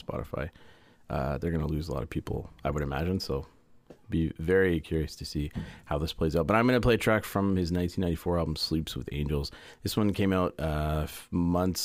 Spotify. Uh, they're going to lose a lot of people, I would imagine. So be very curious to see how this plays out. But I'm going to play a track from his 1994 album Sleeps with Angels. This one came out uh, months